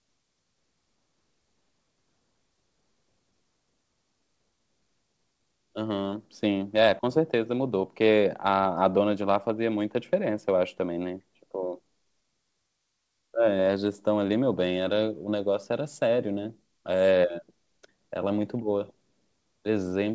Aham, sim. É, com certeza mudou, porque a, a dona de lá fazia muita diferença, eu acho também, né? Tipo, é, a gestão ali, meu bem, era, o negócio era sério, né? É, ela é muito boa. Exemplo